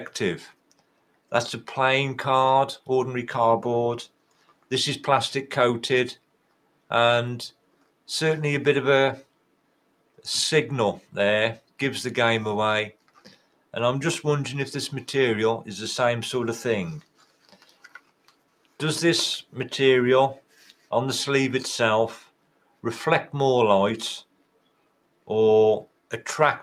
reflective. That's a plain card, ordinary cardboard. This is plastic coated and certainly a bit of a signal there, gives the game away. And I'm just wondering if this material is the same sort of thing. Does this material on the sleeve itself reflect more light or attract